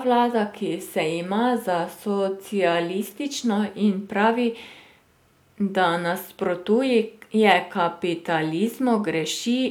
vlada, ki se ima za socialistično in pravi, da nasprotuje kapitalizmu, greši